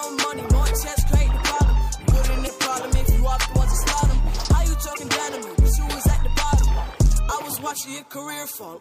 money, more checks, create the problem. Putting out a problem if you off the ones that start them. How you talking down to me? But you was at the bottom. I was watching your career fall